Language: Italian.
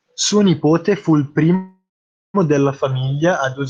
Suo nipote fu il primo della famiglia ad